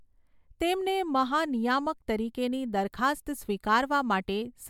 તેમને મહાનિયામક તરીકેની દરખાસ્ત સ્વીકારવા માટે